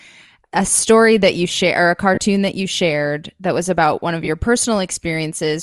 a story that you share or a cartoon that you shared that was about one of your personal experiences